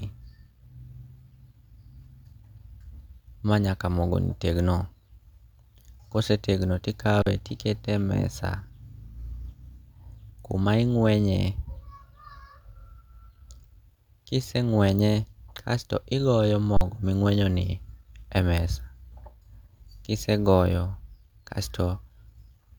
manyaka mogo ni tegno. Kosetegno tikawe tikete mesa kuma ing'wenye, kiseng'wenye kasto igoyo mogo ming'wenyoni e mesa. Kisegoyo kasto